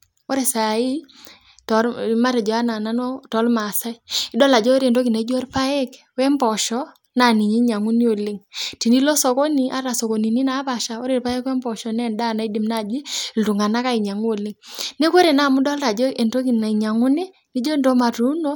oree saai matejo enaa nanu toolmasai idol aje ore entoki naijo ilpaek embosho naa ninye enyianguni oleng tunilo e sokoni ata sokonini napaasha ore ilpaek emboshoo na endaa naidim naaji iltungana ainyanguu oleng neeku ore naa amu idolita ajo entoki nainyanguni nijo nto matuuno